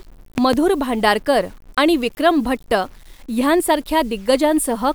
मधुर भांडारकर आणि विक्रम भट्ट ह्यांसारख्या दिग्गजांसह